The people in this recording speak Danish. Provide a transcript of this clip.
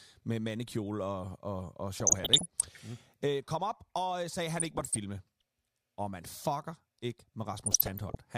med mandekjole og, og, og sjov hat, ikke? Mm. Øh, kom op og øh, sagde, at han ikke måtte filme. Og man fucker ikke med Rasmus Tandholt. Han